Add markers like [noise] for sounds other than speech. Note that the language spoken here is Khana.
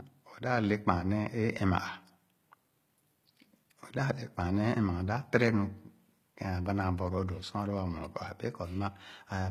[unintelligible] ō´dap le kpããn nẽẽ é Ɛma ã, sor alõọ waa muena é kɔ a´bee kɔ numa ãã ye